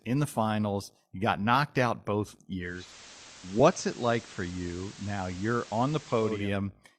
in the finals. You got knocked out both years. What's it like for you now? You're on the podium.